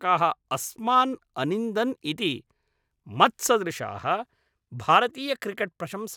अस्मान् अनिन्दन् इति मत्सदृशाः भारतीयक्रिकेट्प्रशंसकाः